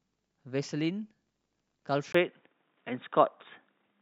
Vaselin Caltrate and Scott's